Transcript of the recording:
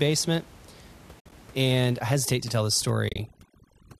basement. And I hesitate to tell this story.